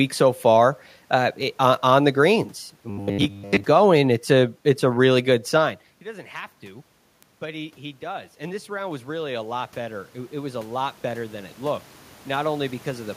week so far uh, it, uh, on the greens. When he gets it going, it's a it's a really good sign. He doesn't have to, but he he does. And this round was really a lot better. It, it was a lot better than it looked, not only because of the